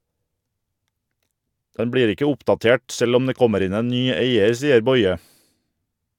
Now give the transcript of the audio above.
Den blir ikke oppdatert, selv om det kommer inn en ny eier, sier Boye.